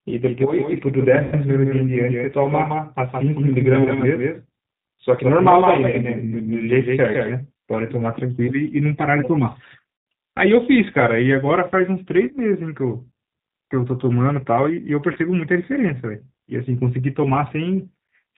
E depois, tipo, do décimo primeiro dia em diante, você toma a 5 miligramas mesmo. Só que normal daí, né? De- do, do jeito certo, né? Pode tomar tranquilo e, e não parar de tomar. Aí eu fiz, cara. E agora faz uns três meses, hein, que eu, que eu tô tomando e tal, e, e eu percebo muita diferença, velho. E assim, consegui tomar sem,